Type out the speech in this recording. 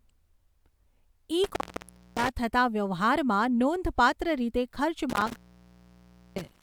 ઈ થતા વ્યવહારમાં નોંધપાત્ર રીતે ખર્ચમાં